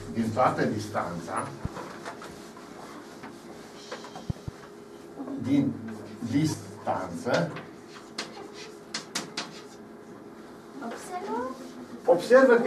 din toată distanța, din distanță Observă? Observă că